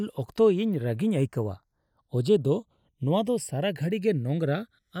ᱚᱠᱛᱚ ᱤᱧ ᱨᱟᱹᱜᱤᱧ ᱟᱹᱭᱠᱟᱹᱣᱟ ᱚᱡᱮ ᱫᱚ ᱱᱚᱶᱟ ᱫᱚ ᱥᱟᱨᱟ ᱜᱷᱟᱹᱲᱤ ᱜᱮ ᱱᱚᱝᱨᱟ ᱟᱨ